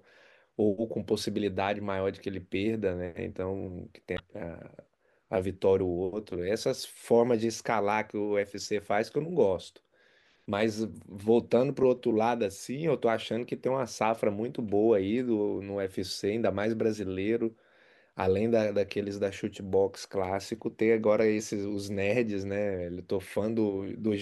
ou com possibilidade maior de que ele perda, né? Então, que tenha a, a vitória o outro. Essas formas de escalar que o UFC faz que eu não gosto. Mas voltando para o outro lado, assim, eu tô achando que tem uma safra muito boa aí do, no UFC, ainda mais brasileiro, além da, daqueles da shootbox clássico, tem agora esses os nerds, né? velho? Eu tô fã do, do